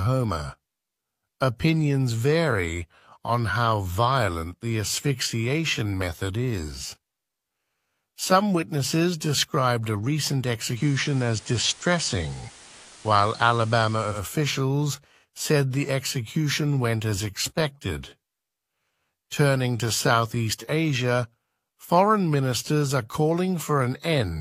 Oklahoma. Opinions vary on how violent the asphyxiation method is. Some witnesses described a recent execution as distressing, while Alabama officials said the execution went as expected. Turning to Southeast Asia, foreign ministers are calling for an end